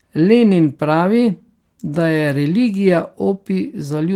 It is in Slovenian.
Lenin pravi, da je religija opij za